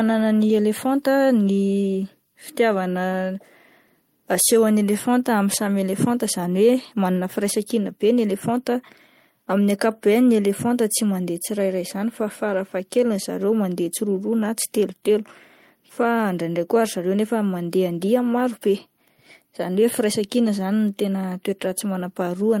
ananan'ny elefanta ny fitiavana asehon'ny elefanta amin'ny samy elefanta izany hoe manana firaisan-kina be ny elefanta ah, amin'ny ankapobeany ny elefanta tsy mandeha tsirairay izany fa farafahakeliny zareo mandeha tsiroaroa na tsitelotelo, fa indraindray ko ary zareo nefa mandeha andihany marobe izany hoe firaisan-kina izany ny toetra tsy manam-paharoa